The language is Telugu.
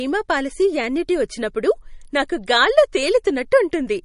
బీమా పాలసీ యాన్యుటీ వచ్చినప్పుడు నాకు గాల్లో తేలుతున్నట్టు ఉంటుంది.